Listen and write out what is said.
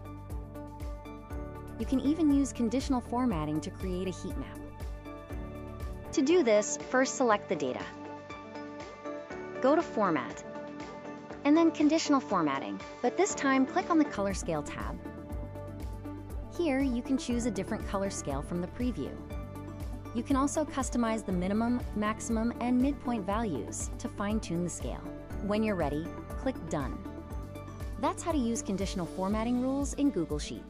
You can even use conditional formatting to create a heat map. To do this, first select the data. Go to Format, and then Conditional Formatting, but this time click on the Color Scale tab. Here, you can choose a different color scale from the preview. You can also customize the minimum, maximum, and midpoint values to fine-tune the scale. When you're ready, click Done. That's how to use conditional formatting rules in Google Sheets.